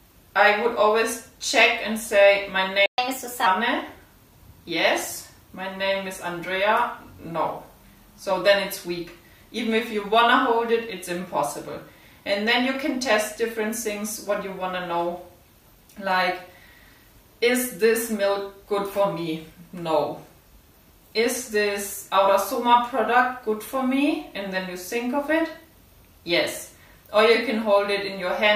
I would always check and say, my name is Susanne, yes. My name is Andrea, no. So then it's weak. Even if you want to hold it, it's impossible. And then you can test different things, what you want to know. Like, is this milk good for me? No. Is this Aura-Soma product good for me? And then you think of it. Yes. Or you can hold it in your hand